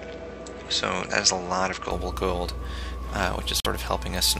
so that is a lot of global gold uh, which is sort of helping us